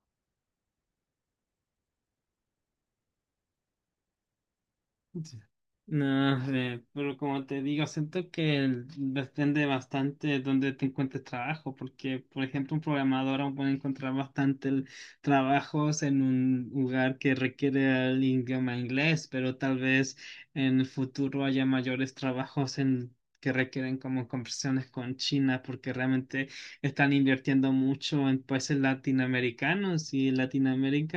No, sé, pero como te digo, siento que el- depende bastante de dónde te encuentres trabajo, porque, por ejemplo, un programador aún puede encontrar bastante el- trabajos en un lugar que requiere el idioma inglés, pero tal vez en el futuro haya mayores trabajos en que requieren como conversaciones con China, porque realmente están invirtiendo mucho en países latinoamericanos y en Latinoamérica,